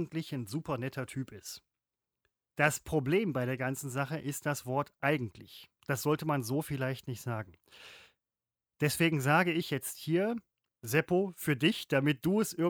eigentlich ein super netter Typ ist. Das Problem bei der ganzen Sache ist das Wort eigentlich. Das sollte man so vielleicht nicht sagen. Deswegen sage ich jetzt hier, Seppo, für dich, damit du es